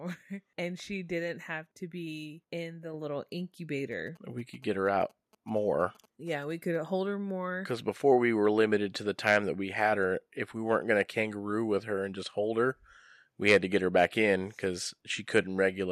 and she didn't have to be in the little incubator. We could get her out more. Yeah, we could hold her more. Because before we were limited to the time that we had her. If we weren't going to kangaroo with her and just hold her, we had to get her back in because she couldn't regulate